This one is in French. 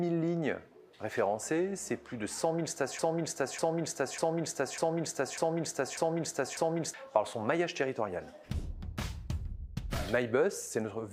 8000 lignes référencées, c'est plus de 100 000 stations par son maillage territorial. MyBus, c'est notre